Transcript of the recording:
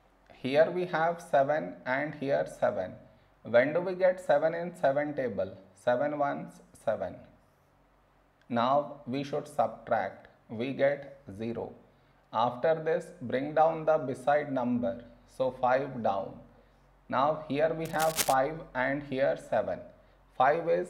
Here we have 7 and here 7. When do we get 7 in 7 table? 7 ones 7. Now we should subtract. We get 0. After this, bring down the beside number. So 5 down. Now here we have 5 and here 7. 5 is